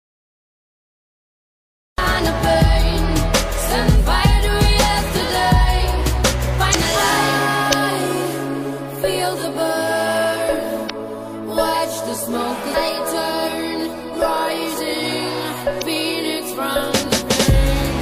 I turn